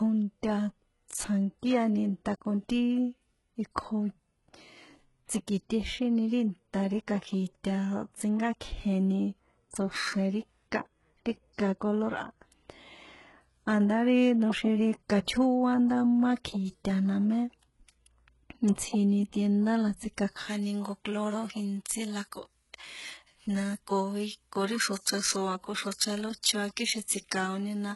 kjonta tsjankíani nta con ti ikjo tsji̱kiṭexini ri inta ri ka kjiṭa̱ a tsinkákje̱ni tsoxre̱n ri ka a ri ka color a a̱ndá ri noxin ri ika tjóá ndá má kjiṭa na mé itsjini tienda la tsikakjani jnko cloro jintsi la ko na ko ri xrochren xroa ko xrochren lócho kixin tsji̱kao̱ni na.